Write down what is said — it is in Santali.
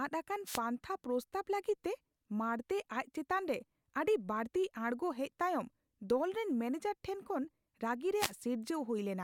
ᱟᱫ ᱟᱠᱟᱫ ᱯᱟᱱᱛᱷᱟ ᱯᱨᱚᱥᱛᱟᱵ ᱞᱟᱹᱜᱤᱫᱛᱮ ᱢᱟᱲᱛᱮ ᱟᱡ ᱪᱮᱛᱟᱱ ᱨᱮ ᱟᱹᱰᱤ ᱵᱟᱹᱲᱛᱤ ᱟᱲᱜᱚ ᱦᱮᱡ ᱛᱟᱭᱚᱢ ᱫᱚᱞ ᱨᱮᱱ ᱢᱮᱹᱱᱮᱡᱟᱨ ᱴᱷᱮᱱ ᱠᱷᱚᱱ ᱨᱟᱹᱜᱤ ᱨᱮᱭᱟᱜ ᱥᱤᱨᱡᱟᱹᱣ ᱦᱩᱭ ᱞᱮᱱᱟ